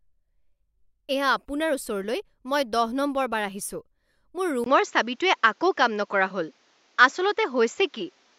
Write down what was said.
এয়া আপোনাৰ ওচৰলৈ মই দহ নম্বৰবাৰ আহিছোঁ। মোৰ ৰুমৰ চাবিটোৱে আকৌ কাম নকৰা হ'ল। আচলতে হৈছে কি?